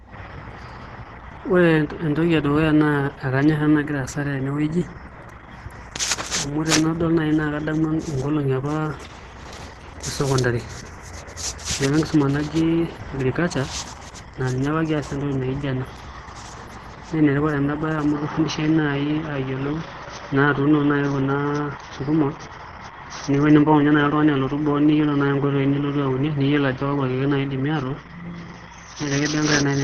Ore entoki edukuya naa akanyorr ena nagira aasa tenewueji amu tenadol naai naa kadamu nkolong'i apa esekondari etii apa enkisuma naji agriculture naa ninye apa kias entoki naa ijio ena naa enetipat enabaye amu kifundishiai naai tayiolo naa atuuno naai kuna sukuma neeku enimpang'u ninye naai oltung'ani alotu boo nitum naai nkoitoi nilotu auni niyiolo ajo kakua keek idimi naa atosh, neeku